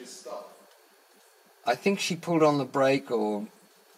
I think she pulled on the brake or